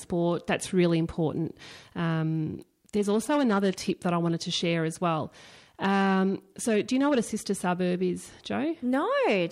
transport. That's really important. Um, there's also another tip that I wanted to share as well. Um, so, do you know what a sister suburb is, Jo? No,